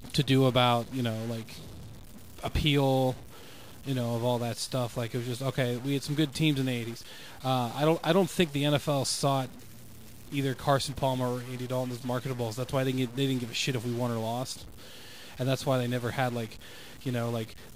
to do about you know like appeal you know, of all that stuff. Like it was just okay. We had some good teams in the '80s. Uh, I don't I don't think the NFL sought either Carson Palmer or Andy Dalton as marketables. That's why they didn't get, they didn't give a shit if we won or lost, and that's why they never had like you know like